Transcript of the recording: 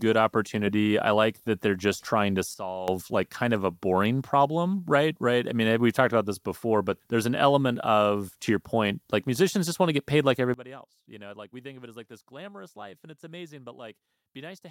good opportunity. I like that they're just trying to solve like kind of a boring problem, right? Right. I mean, eh, we've talked about this before, but there's an element of to your point, like musicians just want to get paid like everybody else. You know, like we think of it as like this glamorous life and it's amazing, but like be nice to